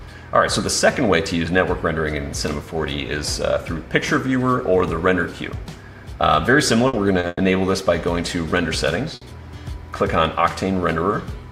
All right, so the second way to use network rendering in Cinema 4D is uh, through picture viewer or the render queue. Uh, very similar, we're gonna enable this by going to render settings, click on Octane Renderer,